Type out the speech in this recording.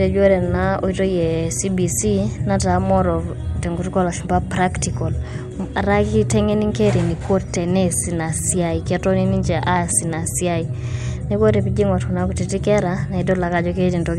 Etojoo ore enaa nkotoi e CBC naitaamoro te ng'utuk e lashumbaa practicals etaa keteng'enii nkerra eneiko tenees naa esiai ketoon ninche aas naa esiai. Naa ore piiijin kuna nkutiti nkerra naa idool ake ajo keeta ntokii